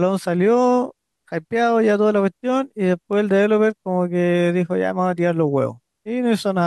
salió, hypeado ya toda la cuestión, y después el developer como que dijo, ya vamos a tirar los huevos. Y no hizo